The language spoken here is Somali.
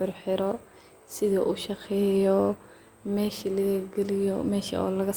sida ushaqeyo, mesha